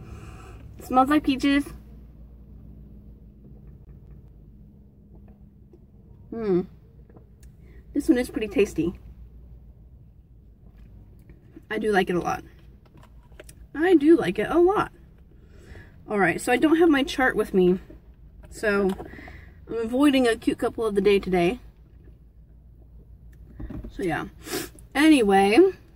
It smells like peaches Hmm. This one is pretty tasty. I do like it a lot. I do like it a lot. Alright, so I don't have my chart with me. So, I'm avoiding a cute couple of the day today. So yeah. Anyway,